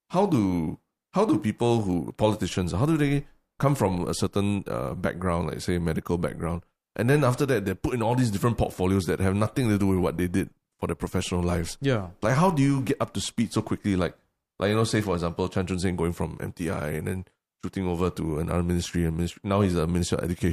how do how do people who politicians how do they come from a certain uh, background, like say medical background, and then after that they're put in all these different portfolios that have nothing to do with what they did for their professional lives. Yeah. Like how do you get up to speed so quickly? Like like you know, say for example, Chan Chun Sing going from MTI and then shooting over to another ministry and ministry, now he's a minister of education.